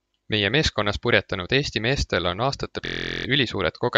Meie meeskonnas purjetanud Eesti meestel on aastatepikkused ülisuured